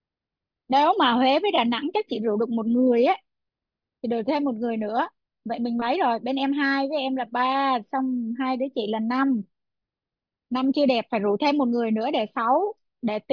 nếu mà Huế với Đà Nẵng chắc chị rủ được một người á thì được thêm một người nữa vậy mình mấy rồi bên em hai với em là ba xong hai đứa chị là năm năm chưa đẹp phải rủ thêm một người nữa để sáu để tính